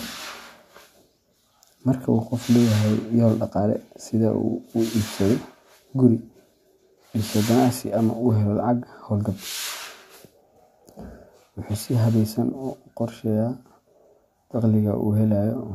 Marka uu qof leeyahay yool dhaqaale, sida in uu iibsado guri, dhiso ganacsi, ama uu helo lacag hawlgab, wuxuu si habeysan u qorsheeyaa dakhliga uu helayo,